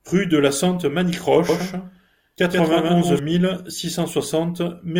Rue de la Sente Manicroche, quatre-vingt-onze mille six cent soixante